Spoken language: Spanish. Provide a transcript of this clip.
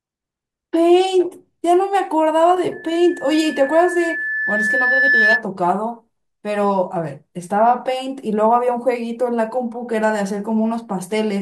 Paint, ya no me acordaba de Paint. Oye, ¿y te acuerdas de...? Bueno, es que no creo que te hubiera tocado, pero a ver, estaba Paint y luego había un jueguito en la compu que era de hacer como unos pasteles.